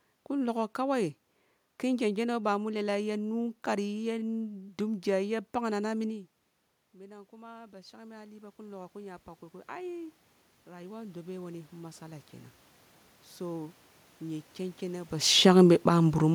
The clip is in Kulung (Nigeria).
kin logho kawai kin kenkene woh bamu ammay a nu nkari ya dum gye ya pag nana mini minam kuma ba shangme hali ba kin logho ki iya pag koikoyo ai rayuwam dobe wani masala kenan so nye ken kene ba shangme ba nburum